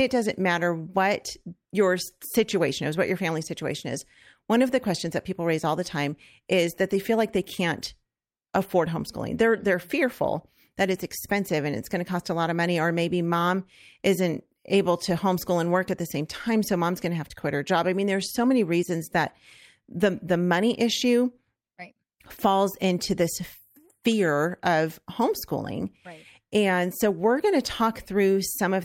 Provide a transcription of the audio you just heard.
it doesn't matter what your situation is, what your family situation is. One of the questions that people raise all the time is that they feel like they can't afford homeschooling. They're they're fearful that it's expensive and it's going to cost a lot of money or maybe mom isn't able to homeschool and work at the same time. So mom's going to have to quit her job. I mean, there's so many reasons that the the money issue right. falls into this fear of homeschooling. Right. And so we're going to talk through some of